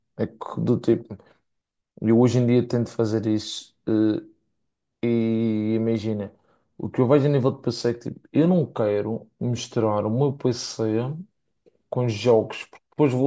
é que do tipo, eu hoje em dia tento fazer isso eh, e imagina, o que eu vejo a nível de passeio é que tipo, eu não quero misturar o meu passeio com jogos, porque depois vou